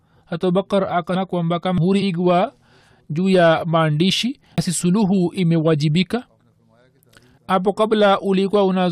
hatobakar akasema kwamba kama muhuri imepigwa juu ya maandishi basi suluhu imewajibika hapo kabla ulikuwa